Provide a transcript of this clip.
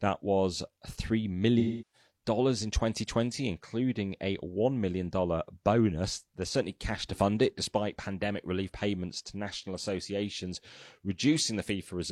That was $3 million in 2020, including a $1 million bonus. There's certainly cash to fund it, despite pandemic relief payments to national associations reducing the FIFA